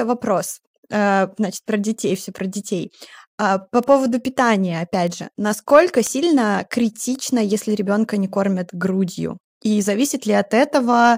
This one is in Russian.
вопрос э, значит, про детей, все про детей. А, по поводу питания, опять же, насколько сильно критично, если ребенка не кормят грудью? И зависит ли от этого